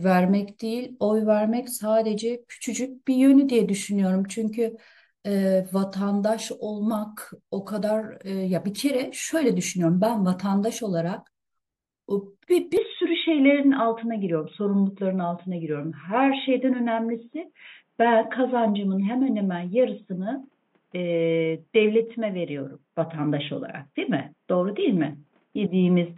vermek değil, oy vermek sadece küçücük bir yönü diye düşünüyorum. Çünkü e, vatandaş olmak o kadar e, ya bir kere şöyle düşünüyorum. Ben vatandaş olarak o bir, bir sürü şeylerin altına giriyorum, sorumlulukların altına giriyorum. Her şeyden önemlisi ben kazancımın hemen hemen yarısını e, devletime veriyorum vatandaş olarak, değil mi? Doğru değil mi? Yediğimizden,